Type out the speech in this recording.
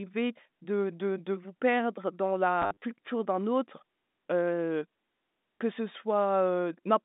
arrivé de, de, de vous perdre dans la culture d'un autre, que ce soit